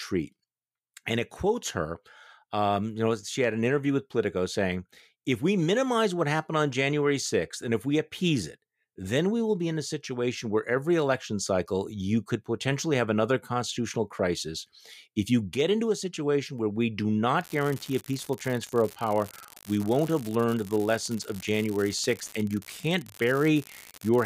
retreat. And it quotes her. Um, you know, she had an interview with Politico saying, if we minimize what happened on January 6th and if we appease it, then we will be in a situation where every election cycle you could potentially have another constitutional crisis. If you get into a situation where we do not guarantee a peaceful transfer of power, we won't have learned the lessons of January 6th, and you can't bury your